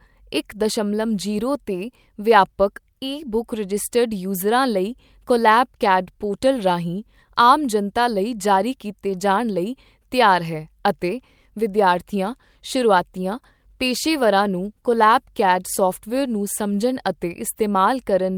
ਇਕ ਦਸ਼ਮਲਵ ਜੀਰੋ ਤੇ ਵਿਆਪਕ ਈ ਬੁੱਕ ਰਜਿਸਟਰਡ ਯੂਜ਼ਰਾਂ ਲਈ ਕੋਲੈਬ ਕੈਡ ਪੋਰਟਲ ਰਾਹੀਂ ਆਮ ਜਨਤਾ ਲਈ ਜਾਰੀ ਕੀਤੇ ਜਾਣ ਲਈ ਤਿਆਰ ਹੈ ਅਤੇ ਵਿਦਿਆਰਥੀਆਂ, ਸ਼ੁਰੂਆਤੀਆਂ, ਪੇਸ਼ੇਵਰਾਂ ਨੂੰ ਕੋਲੈਬ ਕੈਡ ਸਾਫਟਵੇਅਰ ਨੂੰ ਸਮਝਣ ਅਤੇ ਇਸਤੇਮਾਲ ਕਰਨ